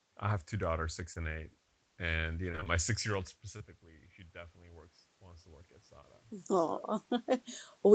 I have two daughters, six and eight and you know my six year old specifically she definitely works wants to work at sada oh well